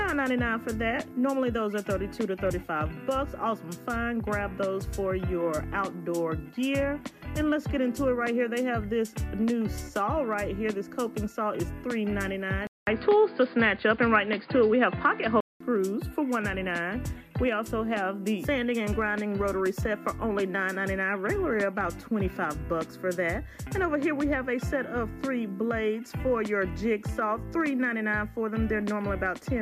$9.99 for that. Normally those are 32 to 35 bucks. Awesome find. Grab those for your outdoor gear. And let's get into it right here. They have this new saw right here. This coping saw is $3.99. Nice tools to snatch up. And right next to it, we have pocket hole screws for $1.99. We also have the sanding and grinding rotary set for only $9.99, regularly about 25 bucks for that. And over here we have a set of three blades for your jigsaw, $3.99 for them. They're normally about 10